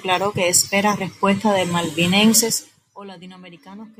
declaró que espera respuestas de malvinenses o latinoamericanos que